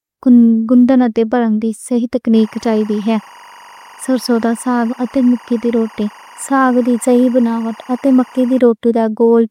نیں۔ سرسوں دا ساگ اتے مکئی دی روٹی۔ ساگ دی صحیح بناوٹ، مکئی دی روٹی دا گول